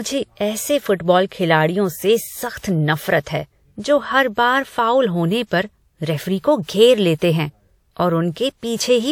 मुझे ऐसे फुटबॉल खिलाड़ियों से सख्त नफरत है जो हर बार फाउल होने पर रेफरी को घेर लेते हैं और उनके पीछे ही